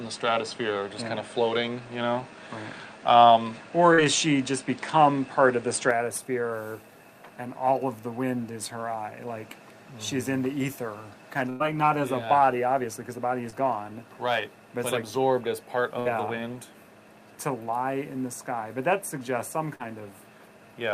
in the stratosphere, just yeah. kind of floating, you know? Right. Um, or is she just become part of the stratosphere and all of the wind is her eye? Like mm-hmm. she's hmm. in the ether, kind of like not as yeah. a body, obviously, because the body is gone. Right. But, but like, absorbed as part of yeah, the wind. To lie in the sky. But that suggests some kind of yeah,